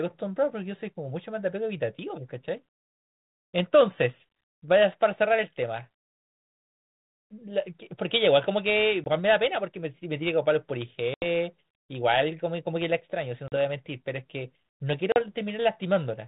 acostumbrado porque yo soy como mucho más de apego evitativo, pues, ¿cachai? Entonces, vaya- para cerrar el tema, la- que- porque ella igual como que igual me da pena porque me, si me tiene como palos por i g igual como, como que la extraño, si no voy a mentir, pero es que no quiero terminar lastimándola.